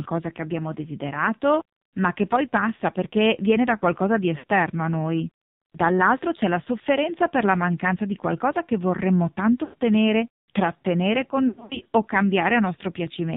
qualcosa che abbiamo desiderato, ma che poi passa perché viene da qualcosa di esterno a noi. Dall'altro c'è la sofferenza per la mancanza di qualcosa che vorremmo tanto ottenere, trattenere con noi o cambiare a nostro piacimento.